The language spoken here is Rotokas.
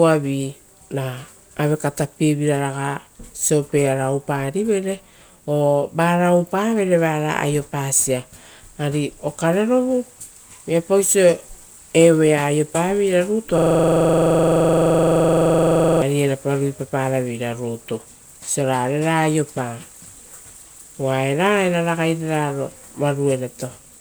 gorotuavi ra avekatapievira raga sopeara oupa rivere or vara oupavere vara aiopasia ari okarerovu viapauso evoea aiopa veira rutu ari erapa ruipaparaveira rutu osiora rera aiopa. Uva era era ragai reraro varuereto.